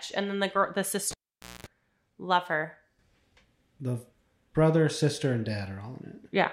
And then the girl, the sister, love her. The brother, sister, and dad are all in it. Yeah.